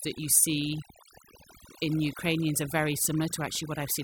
that you see in Ukrainians are very similar to actually what I've seen